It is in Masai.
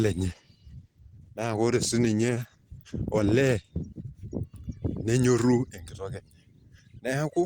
lenye. naa ore sii. Ninye oleee nenyorri enkitol enye. neeku